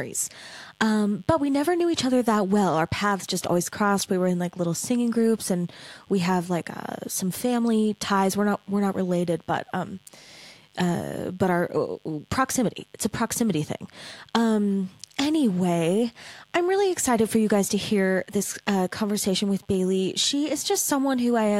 memories. Um, but we never knew each other that well. Our paths just always crossed. We were in like little singing groups, and we have like uh, some family ties. We're not we're not related, but um, uh, but our uh, proximity. It's a proximity thing. Um, anyway, I'm really excited for you guys to hear this uh, conversation with Bailey. She is just someone who I have